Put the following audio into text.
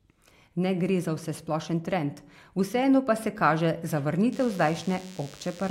Ne gre za vsesplošen trend, vseeno pa se kaže zavrnitev zdajšnje, obče